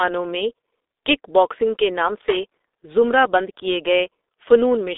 معنوں میں kick boxing کے نام سے زمرہ بند کیے گئے فنون میں